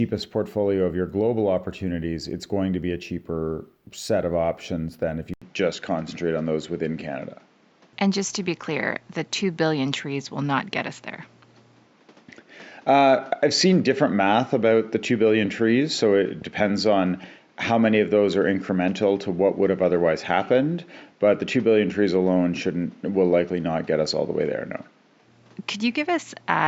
cheapest portfolio of your global opportunities, it's going to be a cheaper set of options than if you just concentrate on those within Canada. And just to be clear, the 2 billion trees will not get us there. Uh, I've seen different math about the 2 billion trees, so it depends on how many of those are incremental to what would have otherwise happened. But the 2 billion trees alone shouldn't will likely not get us all the way there, no. Could you give us